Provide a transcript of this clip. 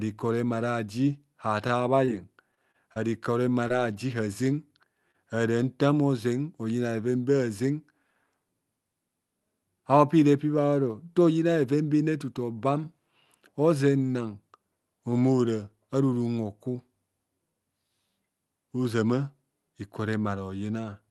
ikor remare aji hetabho aye ara kor remere aji aze are nta me ozen oyina bheven be aze a'opirepib a'oro nta oyina bhevenbene tutu obam ozenna mmora ara orom oku ozama. ikor remare oyina